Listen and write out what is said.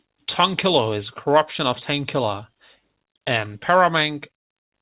Tungkillo is a corruption of "tainkila", an Peramangk